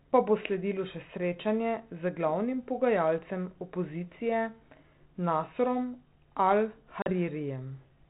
pa bo sledilo še srečanje z glavnim pogajalcem opozicije Nasrom al Haririjem.